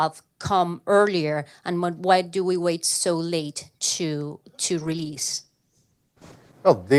come earlier, and why do we wait so late to to release? Well, the